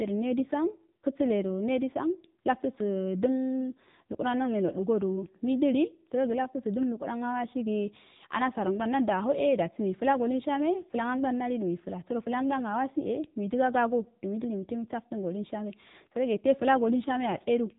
nedisan kəsəleda nedisan laftəsə dən lukurangne nodəgodu maidili sərogi latəbə dən lukuran awasigi amasarongdan da ndaho e dasi meiflago unsha me flangandan nallisu meifl flanangdan awasa e meidəga gago do meidili meiloi saftəngo liinshamea sərogi yeto flago linshame atsedu